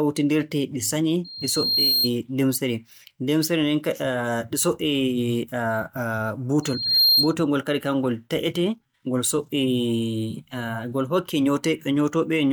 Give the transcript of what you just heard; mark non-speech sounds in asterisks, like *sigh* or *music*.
kawtindirtee ɗe sanyee ɗi soƴƴee limsere - limsere nden - ɗi soƴƴee *hesitation* buutol. Buutol ngol kadi kanngol taƴetee, ngol soƴƴee - *hesitation* ngol hokkee nyooteeɓ - nyootooɓe,